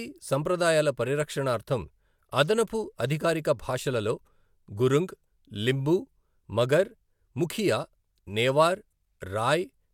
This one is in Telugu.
సంప్రదాయాల పరిరక్షణార్ధం అదనపు అధికారిక భాషలలో గురుంగ్, లింబు, మగర్, ముఖియా, నేవార్, రాయ్,